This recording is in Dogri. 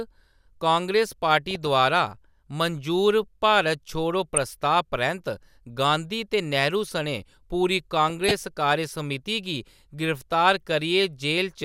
कांग्रेस पार्टी द्वारा मंजूर भारत छोड़ो प्रस्ताऽ परैंत्त, गांधी ते नेहरू सनें पूरी कांग्रेस कार्यसमिति गी गिरफ्तार करियै जेल